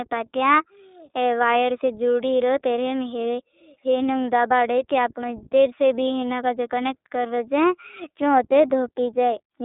रोई।